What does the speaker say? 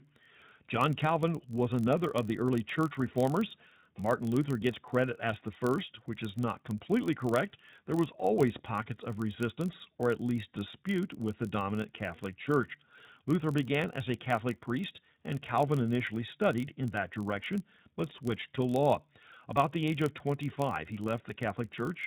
John Calvin was another of the early church reformers. Martin Luther gets credit as the first, which is not completely correct. There was always pockets of resistance, or at least dispute, with the dominant Catholic Church. Luther began as a Catholic priest, and Calvin initially studied in that direction, but switched to law. About the age of 25, he left the Catholic Church